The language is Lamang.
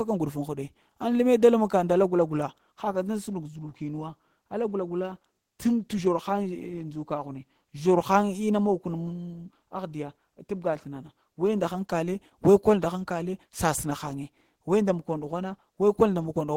faka ŋguɗuf uŋ huɗi, ŋ ləeme da ləem ka nda la gula-gula, ha ka da sən zuɗukin wa, alla gula-gula tuŋ t'zhur haŋ t'ndzukaghni zhur haŋ ina mog kəni mmm aghdiya tabga slənana, we nda hankali we kol nda hankali, sasəna haŋe, we nda makon ɗughwana we kol nda makon